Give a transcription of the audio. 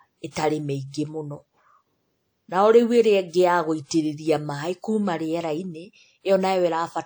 ĩtarĩ mĩingĩ mũno. No rĩu ĩrĩa ĩngĩ ya gũitĩrĩrĩa maĩ kuma rĩera-inĩ ĩyo nayo ĩrabatara